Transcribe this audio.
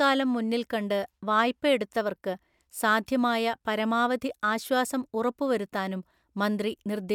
മുന്നിൽക്കണ്ട് വായ്പഎടുത്തവർക്ക് സാധ്യമായ പരമാവധി ആശ്വാസം ഉറപ്പുവരുത്താനും മന്ത്രി